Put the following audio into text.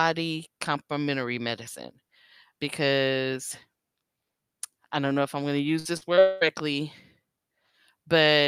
body complementary medicine because I don't know if I'm going to use this word correctly, but